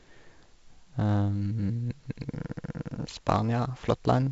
Spania, flott land.